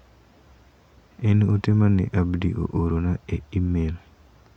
En ote mane Abdi oorona e imel.